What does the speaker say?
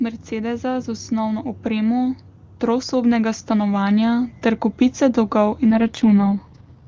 mercedesa z osnovno opremo, trosobnega stanovanja ter kopice dolgov in računov.